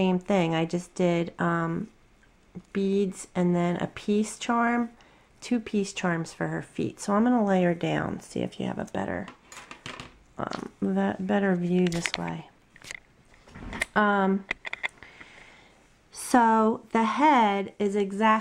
thing. I just did um, beads and then a peace charm, two peace charms for her feet. So I'm going to lay her down, see if you have a better um, that better view this way. Um, so the head is exactly